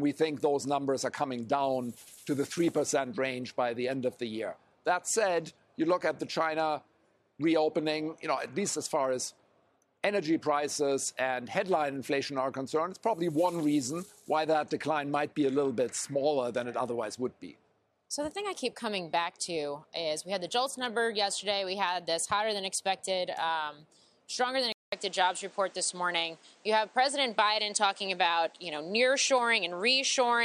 we think those numbers are coming down to the 3% range by the end of the year. That said, you look at the China reopening, you know, at least as far as energy prices and headline inflation are concerned, it's probably one reason why that decline might be a little bit smaller than it otherwise would be. So the thing I keep coming back to is we had the JOLTS number yesterday. We had this hotter than expected, um, stronger than expected jobs report this morning. You have President Biden talking about you know nearshoring and reshoring,